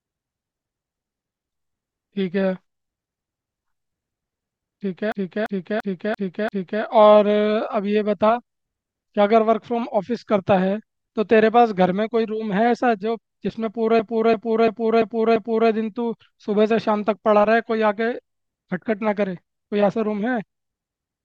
ठीक है ठीक है और अब ये बता कि अगर वर्क फ्रॉम ऑफिस करता है तो तेरे पास घर में कोई रूम है ऐसा जो जिसमें पूरे दिन तू सुबह से शाम तक पड़ा रहे कोई आके खटखट ना करे कोई ऐसा रूम है